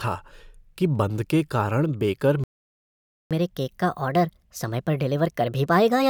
था कि बंद के कारण बेकर मेरे केक का ऑर्डर समय पर डिलीवर कर भी पाएगा या